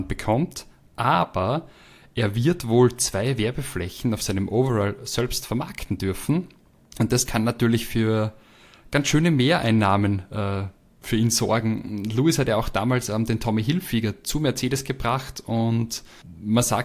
bekommt. Aber er wird wohl zwei Werbeflächen auf seinem Overall selbst vermarkten dürfen. Und das kann natürlich für ganz schöne Mehreinnahmen äh, für ihn sorgen. Lewis hat ja auch damals ähm, den Tommy Hilfiger zu Mercedes gebracht und man sagt